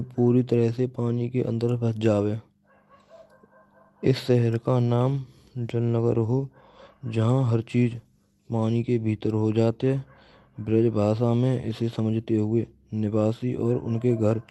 puri tarah se pani ke andar bas jave. Is shahar ka naam jalnagar ho jahan har chij pani ke bhitar ho jaate hai. Brij bhasha mein ise samajhte hue nivasi aur unke ghar